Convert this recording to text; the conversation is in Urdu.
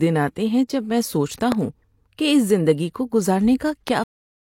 دن آتے ہیں جب میں سوچتا ہوں کہ اس زندگی کو گزارنے کا کیا